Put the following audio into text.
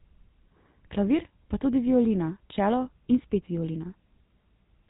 Klavir, pa tudi violina, čelo in spet violina.